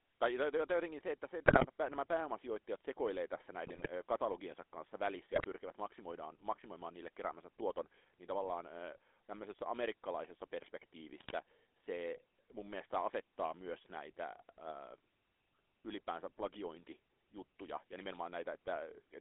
tai, jotenkin se, että, se, että nämä, nämä pääomasijoittajat sekoilee tässä näiden katalogiensa kanssa välissä ja pyrkivät maksimoidaan, maksimoimaan niille keräämänsä tuoton, niin tavallaan tämmöisessä amerikkalaisessa perspektiivissä se mun mielestä asettaa myös näitä ylipäänsä plagiointijuttuja ja nimenomaan näitä, että,